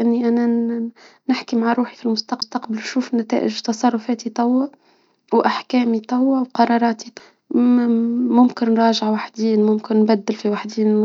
اني نحكي مع روحي فالمستقبل شوف نتائج تصرفاتي توا واحكامي توا وقراراتي توا ممكن نراجع وحدي ممكن نبدل في وحدي